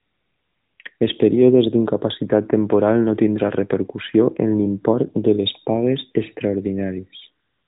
Els períodes d'incapacitat temporal no tindran repercussió en l'import de les pagues extraordinàries.